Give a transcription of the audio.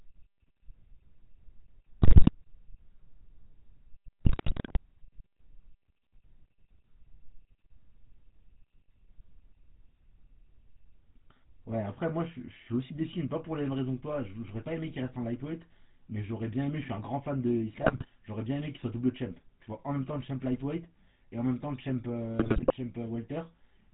Ouais, après, moi je suis- je suis aussi déçu, mais pas pour les mêmes raisons que toi. Je- J'aurais pas aimé qu'il reste en lightweight, mais j'aurais bien aimé, je suis un grand fan de Islam, j'aurais bien aimé qu'il soit double champ. Tu vois, en même temps champ lightweight et en même temps champ, euh, champ euh, welter.